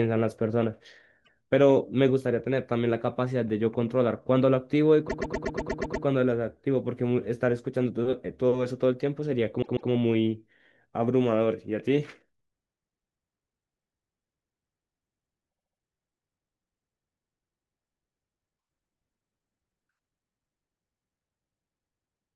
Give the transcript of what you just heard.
piensan las personas. Pero me gustaría tener también la capacidad de yo controlar cuándo lo activo y cuándo lo desactivo, porque mu- estar escuchando todo, eh, todo eso todo el tiempo sería como muy abrumador. ¿Y a ti?